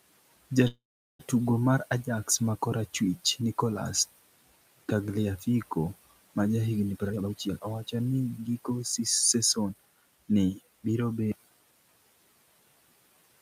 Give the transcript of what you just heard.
Jatugo mar Ajax ma korachwich, Nicolas Tagliafico, ma jahigni 26, owacho ni giko seson ni birobedo